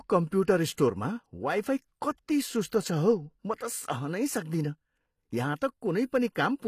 Computer स्टोरमा wifi कति सुस्त छ हौ म त सहनै सक्दिनँ। यहाँ त कुनै पनि काम